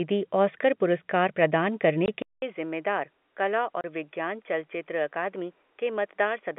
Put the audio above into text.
Bedi Oscar पुरस्कार प्रदान करने के लिए जिम्मेदार, कला और विज्ञान चलचित्र अकादमी, के मतदार